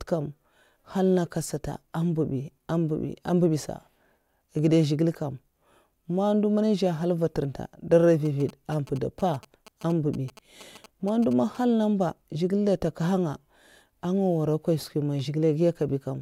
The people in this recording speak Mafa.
kaii nhal nènga sata amba bi amba bi sa a gidè zhigilè kam kaii man ndo man zhè hal ntè'tè dè rda vavèd un mpuda pa